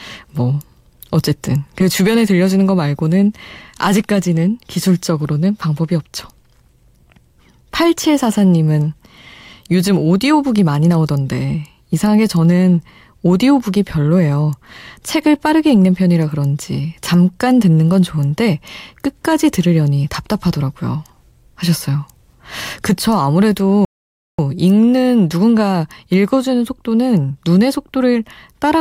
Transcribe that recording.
뭐 어쨌든 그 주변에 들려주는 거 말고는 아직까지는 기술적으로는 방법이 없죠. 8744님은 요즘 오디오북이 많이 나오던데 이상하게 저는 오디오북이 별로예요. 책을 빠르게 읽는 편이라 그런지 잠깐 듣는 건 좋은데 끝까지 들으려니 답답하더라고요. 하셨어요. 그쵸. 아무래도 읽는 누군가 읽어주는 속도는 눈의 속도를